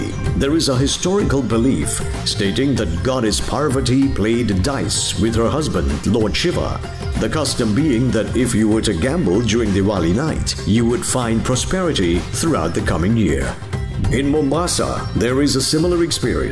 There is a historical belief stating that goddess Parvati played dice with her husband, Lord Shiva, the custom being that if you were to gamble during Diwali night, you would find prosperity throughout the coming year. In Mombasa, there is a similar experience,